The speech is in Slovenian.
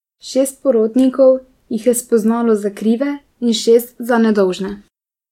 Šest porotnikov jih je spoznalo za krive in šest za nedolžne.